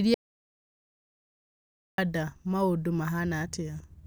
ũganda maũndũmahana atĩa?